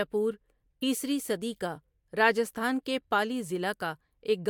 بیجاپور تیسری صدی کا راجستھان کے پالی ضلع کا ایک